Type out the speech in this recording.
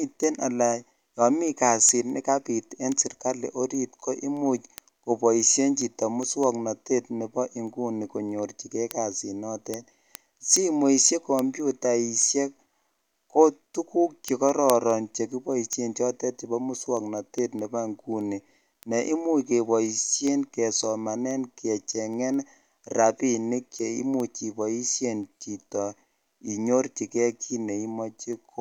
neaa simoisheek kompyutaiisheek cheimuuch keipaisheen anan kokechangee rapisheek